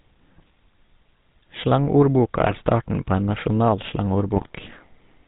Slangordboka er starten på en nasjonal slangordbok.